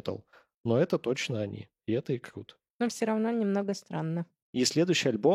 но это точно они, и это и круто. Но все равно немного странно. И следующий альбом